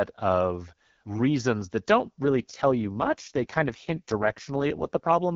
of reasons that don't really tell you much. They kind of hint directionally at what the problem